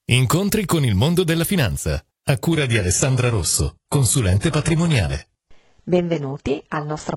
Incontri con il mondo della finanza, a cura di Alessandra Rosso, consulente patrimoniale. Benvenuti al nostro